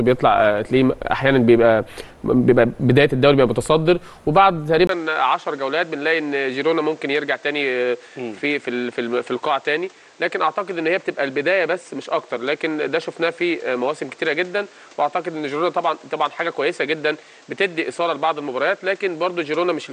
بيطلع آه، تلاقيه احيانا بيبقى بيبقى بدايه الدوري بيبقى متصدر وبعد تقريبا 10 جولات بنلاقي ان جيرونا ممكن يرجع تاني آه، في في في القاع تاني لكن اعتقد ان هي بتبقى البدايه بس مش اكتر لكن ده شفناه في آه، مواسم كتيره جدا واعتقد ان جيرونا طبعا طبعا حاجه كويسه جدا بتدي اثاره لبعض المباريات لكن برده جيرونا مش